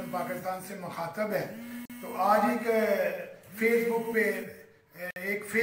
पाकिस्तान से मुखातब है तो आज एक फेसबुक पे एक फेक